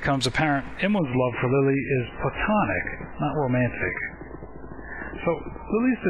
becomes apparent, Imoen's love for Lilly is platonic, not romantic. So, Lilly's